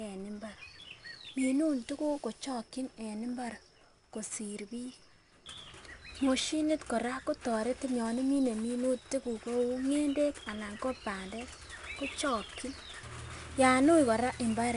en imbar. Minun tukuku kochokin en imbar kosir bik, moshinit kora kotoretin yon imine minutik kuk kou ngendek anan ko pandek kochokik yon ui koraa imbaret